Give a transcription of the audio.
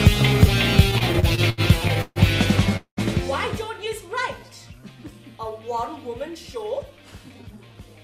a one woman show?